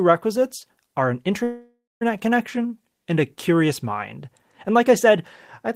prerequisites are an internet connection and a curious mind. And like I said, I